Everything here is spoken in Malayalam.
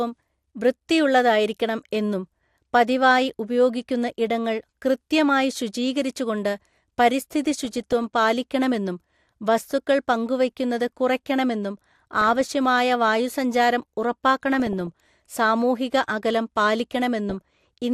വൃത്തിയുള്ളതായിരിക്കണം എന്നും പതിവായി ഉപയോഗിക്കുന്ന ഇടങ്ങള്‍ കൃത്യമായി ശുചീകരിച്ചുകൊണ്ട് പരിസ്ഥിതി ശുചിത്വം പാലിക്കണമെന്നും, വസ്തുക്കള്‍ പങ്കുവയ്ക്കുന്നത് കുറയ്ക്കണമെന്നും ആവശ്യമായ വായു സഞ്ചാരം ഉറപ്പാക്കണമെന്നും സാമൂഹിക അകലം പാലിക്കണമെന്നും